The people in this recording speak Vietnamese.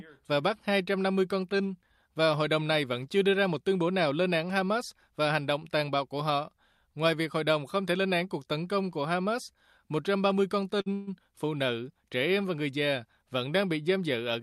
và bắt 250 con tin, và hội đồng này vẫn chưa đưa ra một tuyên bố nào lên án Hamas và hành động tàn bạo của họ. Ngoài việc hội đồng không thể lên án cuộc tấn công của Hamas, 130 con tin, phụ nữ, trẻ em và người già vẫn đang bị giam giữ ở